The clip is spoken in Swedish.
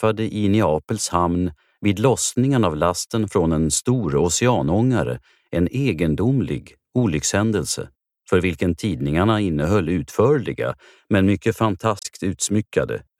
i Neapels hamn vid lossningen av lasten från en stor oceanångare en egendomlig olyckshändelse för vilken tidningarna innehöll utförliga men mycket fantastiskt utsmyckade